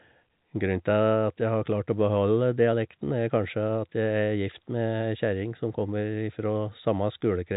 Grunnen til at jeg har klart å beholde dialekten, er kanskje at jeg er gift med ei kjerring som kommer ifra samme skolekretsen.